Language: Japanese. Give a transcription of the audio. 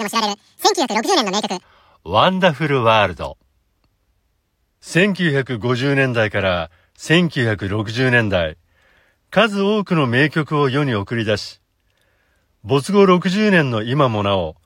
でも知られる、1960年の名曲、ワンダフル・ワールド。1950年代から1960年代、数多くの名曲を世に送り出し、没後60年の今もなお、